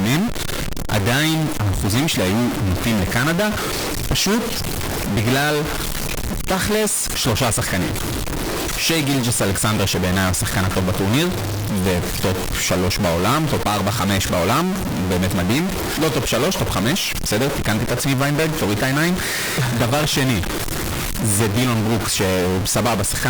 עדיין האחוזים שלי היו נוטים לקנדה, פשוט בגלל, תכלס, שלושה שחקנים. שי גילג'ס אלכסנדר, שבעיניי הוא השחקן הטוב בטורניר, וטופ שלוש בעולם, טופ ארבע חמש בעולם, באמת מדהים. לא טופ שלוש, טופ חמש, בסדר? תיקנתי את עצמי, ויינברג, תוריד את העיניים. דבר שני, זה דילון ברוקס, שהוא סבבה, שחקן